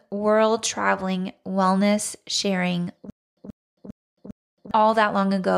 world traveling, wellness sharing all that long ago